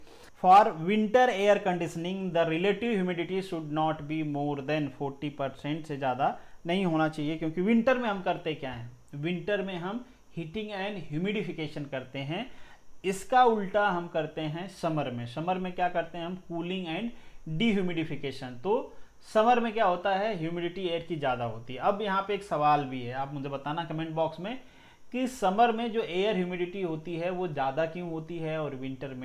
for winter air conditioning the relative humidity should not be more than 40 percent से ज़्यादा नहीं होना चाहिए क्योंकि विंटर में हम करते क्या हैं विंटर में हम हीटिंग एंड ह्यूमिडिफिकेशन करते हैं इसका उल्टा हम करते हैं समर में समर में क्या करते हैं हम कूलिंग एंड डिह्यूमिडिफिकेशन तो समर में क्या होता है ह्यूमिडिटी एयर की ज़्यादा होती है अब यहाँ पे एक सवाल भी है आप मुझे बताना कमेंट बॉक्स में कि समर में जो एयर ह्यूमिडिटी होती है वो ज़्यादा क्यों होती है और विंटर